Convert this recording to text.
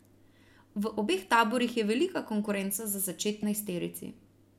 V obeh taborih je velika konkurenca za začetni enajsterici.